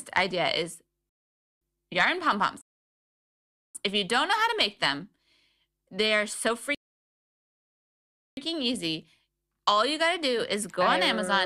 idea is yarn pom poms. If you don't know how to make them, they are so freaking easy all you gotta do is go on Amazon.